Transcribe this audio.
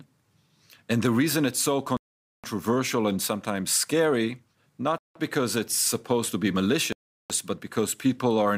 And the reason it's so controversial and sometimes scary not because it's supposed to be malicious, but because people are